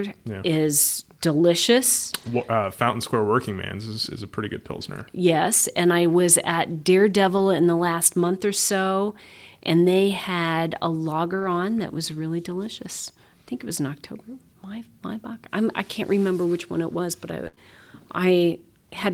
yeah. is delicious. Uh, Fountain Square Working Man's is, is, a pretty good Pilsner. Yes. And I was at Daredevil in the last month or so, and they had a lager on that was really delicious. I think it was in October. My, my buck. I'm, I can not remember which one it was, but I, I had